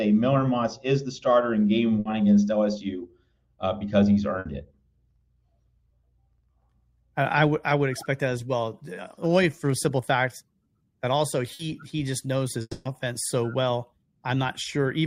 Miller Moss is the starter in game one against LSU uh, because he's earned it. I, would I would expect that as well. Uh, only for a simple fact that also he he just knows his offense so well. I'm not sure.